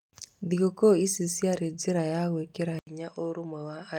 Thigũkũ ici ciarĩ njĩra ya gwĩkĩra hinya ũrũmwe wa andũ.